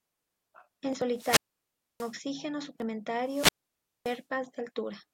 En oxígeno suplementario Sherpas de altura.